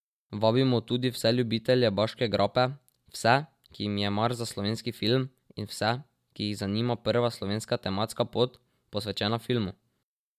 Vabimo tudi vse ljubitelje Baške grape, vse, ki jim je mar za slovenski film, in vse, ki jih zanima prva slovenska tematska pot, posvečena filmu.